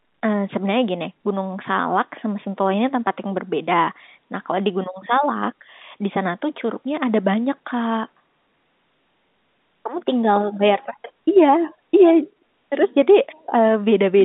Eh, sebenarnya gini, Gunung Salak sama Sentul ini tempat yang berbeda. Nah, kalau di Gunung Salak, di sana tuh curugnya ada banyak, Kak. Kamu tinggal bayar paket. Iya, iya. Terus jadi eh, beda-beda